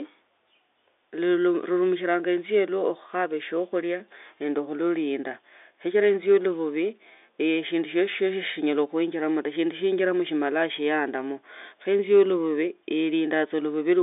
lurumisha enzu iyo khukhaba siokhulia nende bulolinda sichira khuijiramo taa. Sindu sijiramo simala shiandamo kho enzu ya ulububi ilinda saa lubabi